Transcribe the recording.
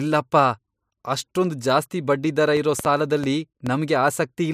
ಇಲ್ಲಪ್ಪ! ಅಷ್ಟೊಂದ್ ಜಾಸ್ತಿ ಬಡ್ಡಿದರ ಇರೋ ಸಾಲದಲ್ಲಿ ನಮ್ಗೆ ಆಸಕ್ತಿ